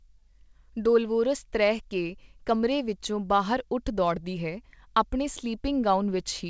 Dolores ਤ੍ਰਹਿ ਕੇ ਕਮਰੇ ਵਿਚੋਂ ਬਾਹਰ ਉੱਠ ਦੌੜਦੀ ਹੈ, ਆਪਣੇ ਸਲੀਪਿੰਗ ਗਾਊਨ ਵਿਚ